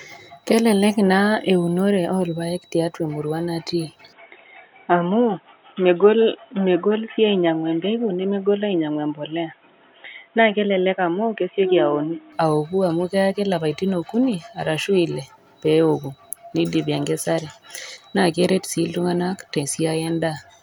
Kelelek naa eunore orpaek tiatua emurua natii amu megol megol si ainyangu embegu nemegol ainyangu embolea ,nakelelek amu kesieki aoku amu keya ake lapaitin okuni arashu ile peoku nidipi enkesare nakeret si iltunganak tesiai endaa.